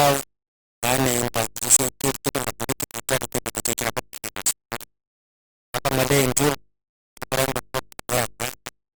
tawe, lano mbanjirishia chialandamalire chino ta, nithilandanzirakho asubui. Ndakhamala endio, ndakhamala na makhua ka idairy yanje